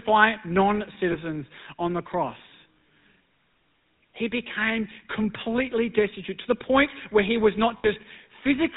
non citizens on the cross. He became completely destitute to the point where he was not just physically